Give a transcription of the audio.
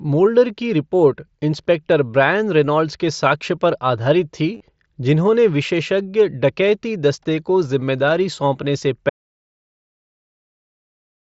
moulder की report inspector Brian Reynolds के साक्ष्य पर आधारित थी, जिन्होंने विशेषज्ञ डकैती दस्ते को जिम्मेदारी सौंपने से